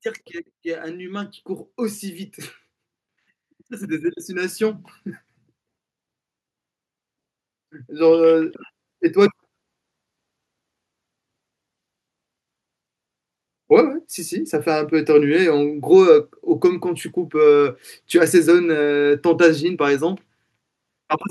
dire qu'il y, a qu'il y a un humain qui court aussi vite. Ça, c'est des hallucinations. Genre, euh, et toi, Ouais, ouais, si, si, ça fait un peu éternuer. En gros, euh, au- comme quand tu coupes, euh, tu assaisonnes euh, ton tagine, par exemple. Après,